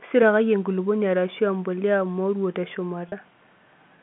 Isirisiraki enkulupuoni arashu empulia moru teshumata.